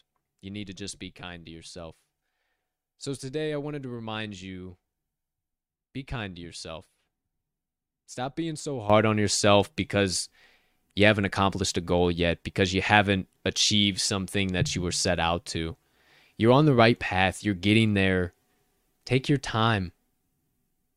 you need to just be kind to yourself. So today I wanted to remind you be kind to yourself. Stop being so hard on yourself because you haven't accomplished a goal yet, because you haven't achieved something that you were set out to. You're on the right path, you're getting there. Take your time.